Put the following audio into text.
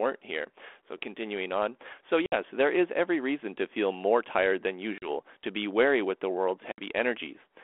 weren't here. So continuing on. So yes, there is every reason to feel more tired than usual, to be wary with the world's heavy energies.